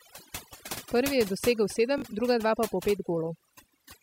Prvi je dosegel sedem, druga dva pa po pet golov.